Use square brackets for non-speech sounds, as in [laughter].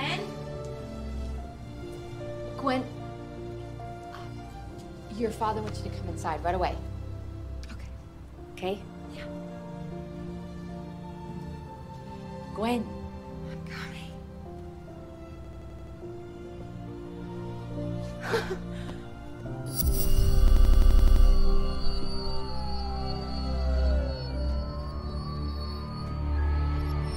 Gwen? Gwen. Your father wants you to come inside right away. Okay. Okay? Yeah. Gwen. I'm coming. [laughs]